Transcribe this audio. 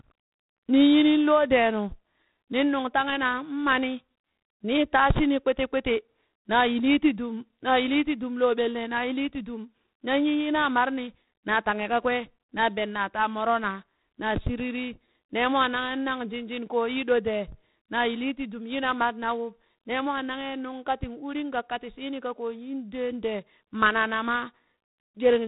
ninyi ni loo deenu, nin nugtahen nan nmani nin taa shini kpiti kpiti naa yilii ti dum, naa yilii ti dum loo ɓel nee naa yilii ti dum nanyi yi naa mareni naa tanghe kakwee na ben naa taa moro naa naa shiririi, nee mwaa nanghennan jin- Jin koo yi ɗo dee na yili ti dum yi na mat na wub nee mwa nanghe nunkatin uurin gak kati shiini kakoo yin deen dee mana namaa Jereng